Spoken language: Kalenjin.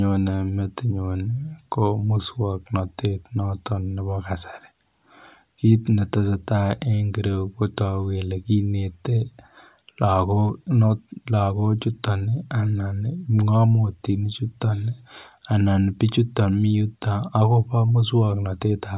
nyone metinyu ko moswoknatet noton nebo kasari kit ne tesetai en kasari ko kinet lagochu kipngomotinichuton anan bichuto mi yuton agobo moswoknatet